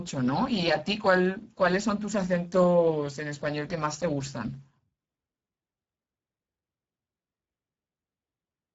mucho, ¿no? ¿Y a ti cuál, cuáles son tus acentos en español que más te gustan?